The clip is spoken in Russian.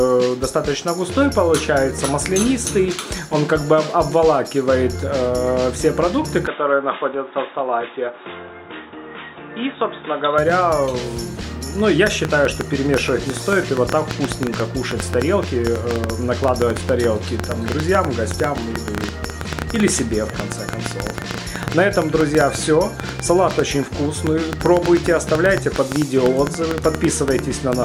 э, достаточно густой получается, маслянистый. Он как бы обволакивает все продукты, которые находятся в салате. И, собственно говоря, ну, я считаю, что перемешивать не стоит и вот так вкусненько кушать с тарелки, накладывать в тарелки там друзьям, гостям и или себе в конце концов. На этом, друзья, все. Салат очень вкусный. Пробуйте, оставляйте под видео отзывы, подписывайтесь на наш